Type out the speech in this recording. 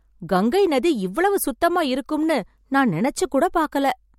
கங்கை நதி இவ்வளவு சுத்தமா இருக்கும் நான் நினைச்சு கூட பாக்கல